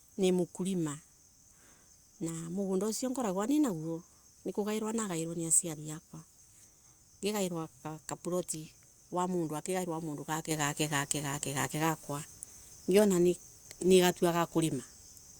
ni mkulima na mugunda usio ngoragwa ninaguo ni kugairwa na gairwe ni aciari akwa ngigairwa kaploti wa mundu gake gake gakwa ngiona nigatu kaa kulima